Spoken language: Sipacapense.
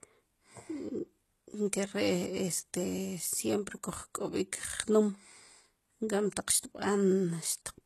nkare' este siempre koj k'ob'ik jnum nkam taq xtb'an